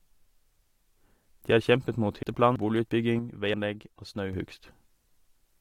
De har kjempet mot hytteplaner, boligutbygging, veianlegg og snauhugst.